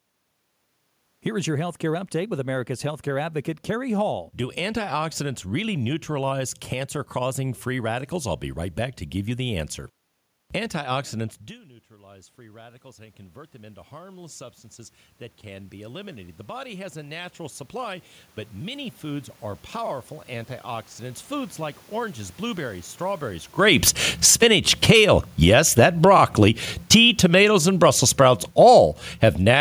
Here is your healthcare update with America's healthcare advocate, Kerry Hall. Do antioxidants really neutralize cancer causing free radicals? I'll be right back to give you the answer. Antioxidants do neutralize free radicals and convert them into harmless substances that can be eliminated. The body has a natural supply, but many foods are powerful antioxidants. Foods like oranges, blueberries, strawberries, grapes, spinach, kale, yes, that broccoli, tea, tomatoes, and Brussels sprouts all have